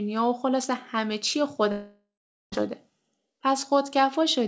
و خلاص همه چی خودم شده. پس خودکفا